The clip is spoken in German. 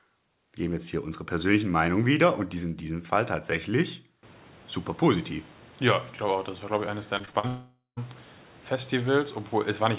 Geben jetzt hier unsere persönlichen Meinungen wieder und die sind in diesem Fall tatsächlich super positiv. Ja, ich glaube auch, das war, glaube ich, eines der entspanntesten Festivals, obwohl es war nicht